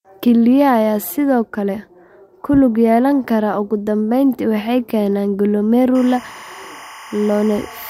Kelyaha ayaa sidoo kale ku lug yeelan kara, ugu dambeyntii waxay keenaan glomerulonephritiska.